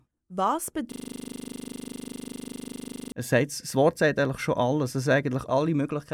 Was bedeutet Es sagt, das Wort sagt eigentlich schon alles. Es sind eigentlich alle Möglichkeiten